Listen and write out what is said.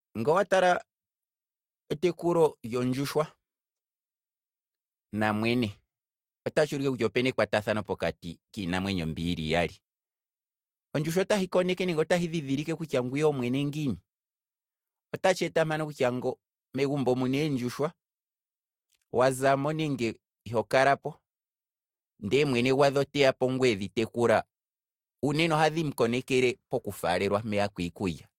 Ngoo wata etekulo lyondjushwa na mwene, otatshi ulike kutya opena ekwatathano pokati kiinamwe mbi yili iyali, ondjishwa ota hi koneke nenge otahi dhi dhilike kutya ngwiya omwene ngiini? Ota tsheeta mpano kutya ngo, megumbo muna eendjushwa, wazamo nenge iho kalapo, ndee mwene gwadho teya po ngwee dhi tekula, uunene ohadhi mukoneke poku falelwa mpeya kwiikulya